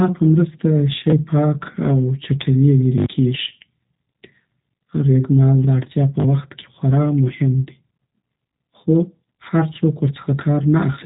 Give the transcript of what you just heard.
په مرسته شی پاک او چټلی یی لېرې کېږي. رېګمال داړتیا په وخت کی خوار مهم دی خو هرڅوک ورڅخه کار نه اخلی